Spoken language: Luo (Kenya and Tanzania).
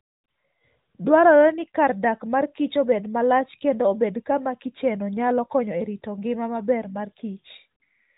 Dwarore ni kar dak mar kich obed malach kendo obed kama kicheno nyalo konyo e rito ngima maber mar kich.